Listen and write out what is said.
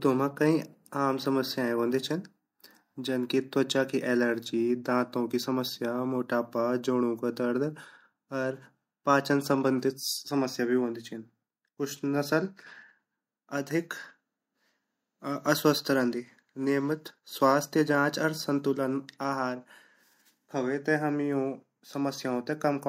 मा कई आम समस्याए वोन्दि ची जनकी त्वचा की अलेर्जी दाँतों की समस्या मोटापा जोड़ो का दर्द अर पाचन सम्भंदित समस्या भी वोन्दि छिन कुछ नसल अधिक आस्वस्त रैंदी नियमित सवास्त जांच अर सतुलित आहार खावेते हम यू समस्याऊ ते कम